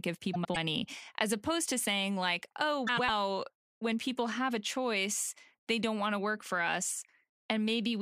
give people money, as opposed to saying, like, oh, wow, when people have a choice, they don't want to work for us. And maybe